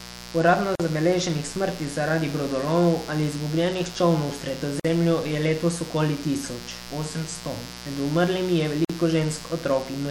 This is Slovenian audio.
Uradno zabeleženih smrti zaradi brodolomov ali izgubljenih čolnov v Sredozemlju je letos okoli tisoč osemsto, med umrlimi je veliko žensk, otrok in